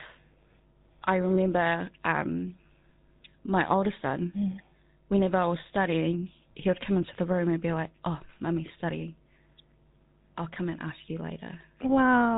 I remember um, my older son, mm. whenever I was studying, he would come into the room and be like, Oh, mummy's studying. I'll come and ask you later. Wow.